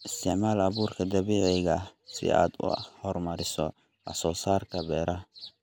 Isticmaal abuurka dabiiciga ah si aad u horumariso wax soo saarka beeraha.